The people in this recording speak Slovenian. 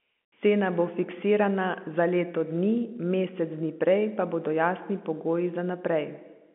Cena bo fiksirana za leto dni, mesec dni prej pa bodo jasni pogoji za naprej.